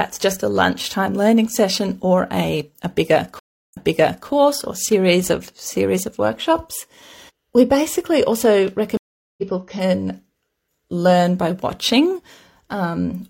that's just a lunchtime learning session or a, a bigger course or series of series of workshops. We basically also recommend can learn by watching um,